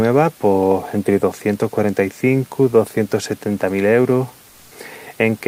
nueva, pos... entri docientus quarenta-i-cincu, docientus setenta mil eurus.